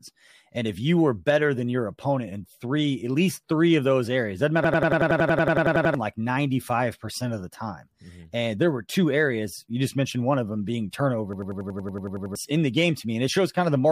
And if you were better than your opponent in three, at least three of those areas, doesn't matter like 95% of the time. Mm-hmm. And there were two areas, you just mentioned one of them being turnovers, difference in the game to me. And it shows kind of the